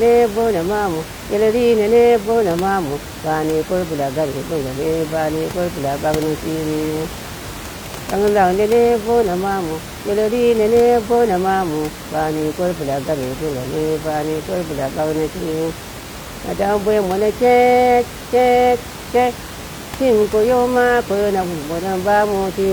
bouna ma mu yeletri nene bouna ba ni yukot bɨla gangeni gangɨna bani yukot bɨla bɨla ɓagno shimi, danglang nene bouna mawu yeletri ne bouna mamu bani yukot bɨla gangeni bana yukot bɨla ɓagno shimi. Na deme boi mono sheet sheet sheet sheet shimi koyo shimi koyo ma na wuru mono mɨ ɓamu shi